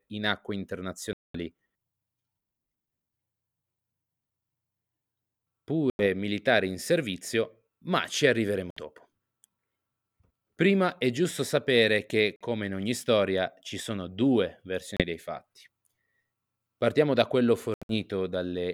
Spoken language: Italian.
in acque internazionali. Pure militari in servizio, ma ci arriveremo dopo. Prima è giusto sapere che, come in ogni storia, ci sono due versioni dei fatti. Partiamo da quello fornito dalle